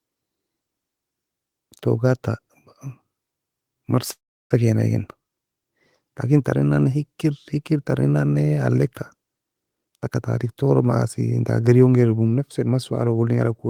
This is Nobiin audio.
tougadta marsa kena egina, لكن tern nannae hikr, hikr tren nanne alieka, taka ta dictor ma assien ta gerion ghair erbaimo nesfel man soal owolni galagkoli,